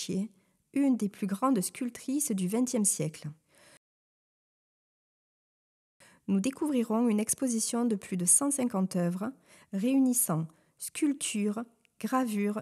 Richier, une des plus grandes sculptrices du XXe siècle. Nous découvrirons une exposition de plus de 150 œuvres réunissant sculptures, gravures,